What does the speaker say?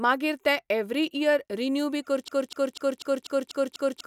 मागीर तें every year renew बी करचें